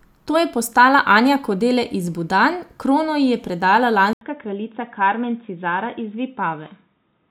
To je postala Anja Kodele iz Budanj, krono ji je predala lanska kraljica Karmen Cizara iz Vipave.